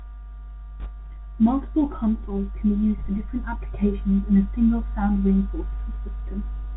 Multiple consoles can be used for different applications in a single sound reinforcement system.